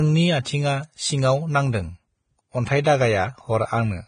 नोंनि आथिङा सिंनाव नांदों अन्थाय दागाया हर आनो